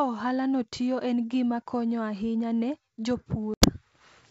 ohalano tiyo en gima konyo ahinya ne jopur.